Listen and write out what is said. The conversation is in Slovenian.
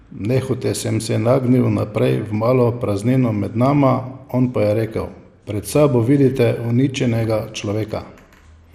Nehote sem se nagnil naprej v malo praznino med nama, on pa je rekel: 'Pred sabo vidite uničenega človeka.